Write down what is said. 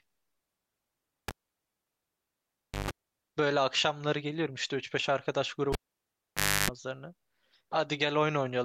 böyle akşamları geliyorum işte üç beş arkadaş grubum bazılarını. Hadi gel oyun oynayalım